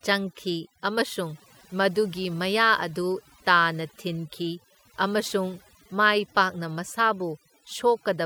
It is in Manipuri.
ꯆꯪꯈꯤ ꯑꯃꯁꯨꯡ ꯃꯗꯨꯒꯤ ꯃꯌꯥ ꯑꯗꯨ ꯇꯥꯅ ꯊꯤꯟꯈꯤ, ꯑꯃꯁꯨꯡ ꯃꯥꯢꯄꯥꯛꯅ ꯃꯁꯥꯕꯨ ꯁꯣꯛꯀꯗꯕꯗꯒꯤ